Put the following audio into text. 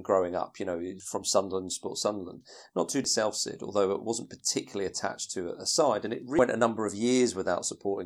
growing up, you know, from Sunderland, Sport Sunderland, not too yourself, Sid, although it wasn't particularly attached to a side, and it really went a number of years without supporting